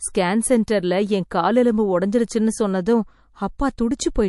scan சென்டரில என் கால் எலும்பு உடைஞ்சிருச்சுனு சொன்னது அப்பா துடுச்சு